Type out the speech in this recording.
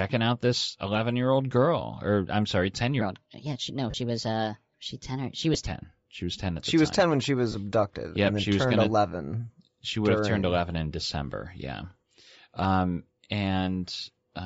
checking out this 11 year old girl, or I'm sorry, 10 year old. Yeah, she, no, she was, uh, she 10 or, she was 10. She was 10 at the She time. was 10 when she was abducted. Yeah, and she turned was gonna, 11 she would have turned 11 in December. Yeah. Um, and, uh,